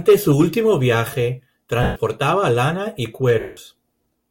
su último viaje transportaba lana y cueros.